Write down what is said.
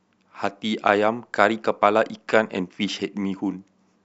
Hati Ayam Kari Kepala Ikan and fish head bee hoon